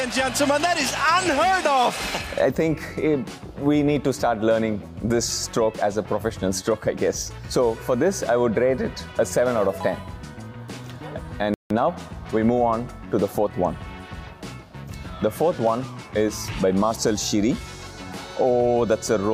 and gentlemen? That is unheard of! I think it, we need to start learning this stroke as a professional stroke, I guess. So for this, I would rate it a 7 out of 10. And now we move on to the fourth one. The fourth one is by Marcel Shiri. Oh, that's a